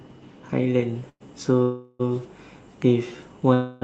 highland so if one